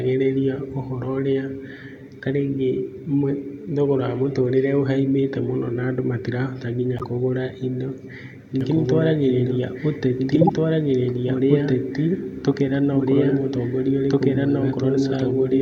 tũraaragĩrĩria ũhoro ũrĩa ta rĩngĩ thogoro wa mũtũrĩre ũhaimbĩte mũno na andũ matirahota nginya kũgũra indo. Ningĩ nĩ twaragĩrĩria ũteti, ũrĩa tũkeerana okorwo nĩ mũtongoria ũrĩkũ mwega tũcagũre